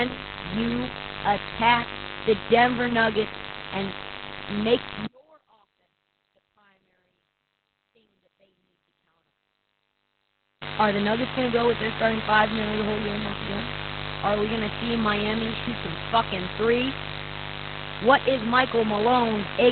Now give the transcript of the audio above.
you attack the Denver Nuggets and make your offense the primary thing that they need to counter. Are the Nuggets going to go with their starting five nearly the whole game once again? Are we going to see Miami shoot some fucking threes? What is Michael Malone,